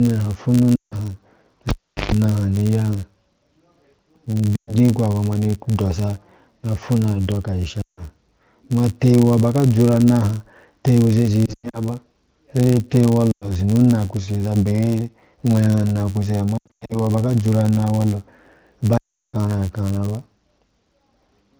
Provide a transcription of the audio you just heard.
ungwe ha afunu una ha una ha ni iyanga udiku kɔ umbɔ ka ni dɔsa na afuna adɔka isha kuma utei wɔɔ ba ka adzurh unaha uteiwusei si izia ba seidei uteiwɔcɔ azi nu una kuse za abewe ungwenga uma kuse ama eteuwɔɔ ba ka dzurha una wɔcɔ, baa ikarha akarha ba